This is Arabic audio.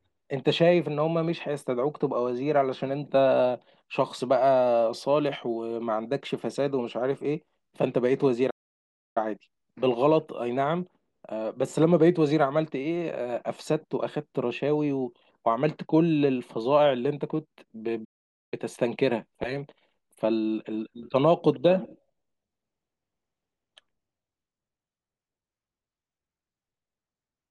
انت شايف ان هما مش هيستدعوك تبقى وزير علشان انت شخص بقى صالح وما عندكش فساد ومش عارف ايه فانت بقيت وزير عادي بالغلط اي نعم آه، بس لما بقيت وزير عملت ايه آه، افسدت واخدت رشاوي و... وعملت كل الفظائع اللي انت كنت ب... بتستنكرها فاهم فالتناقض ده